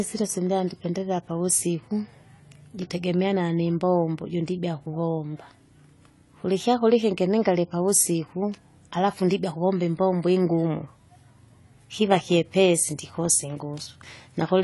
sila sindandi kendikelela pavusiku, jitegemeana nimbombo jundibya kuvomba, kulikyakurya ikingi ningalya pavusiku, alafu ndibya kuvomba imbombo ingumu, kiva kyepesi ndikose ingusu nakulili